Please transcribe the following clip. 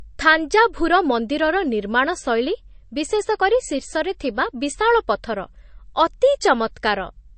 ଥାଞ୍ଜାଭୁର ମନ୍ଦିରର ନିର୍ମାଣ ଶୈଳୀ, ବିଶେଷ କରି ଶୀର୍ଷରେ ଥିବା ବିଶାଳ ପଥର, ଅତି ଚମତ୍କାର।